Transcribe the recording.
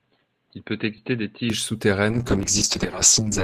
Il peut exister des tiges souterraines comme existe des racines